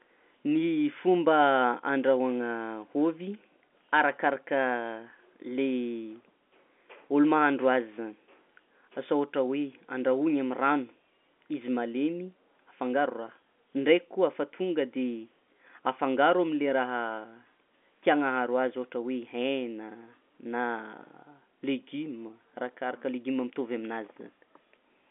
Ny fomba handrahoana ovy arakaraka le olo mahandro azy zany asa ohatra hoe andrahoiny amy rano, izy malemy afangaro raha ndriky koa afa tonga de afangaro amle raha tiagna aharo azy ohatra hoe hena na legioma arakaraka legioma mitovy aminazy.